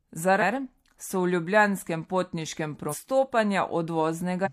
Zaradi razmer so v Ljubljanskem potniškem odstopanja od voznega